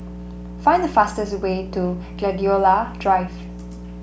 find the fastest way to Gladiola Drive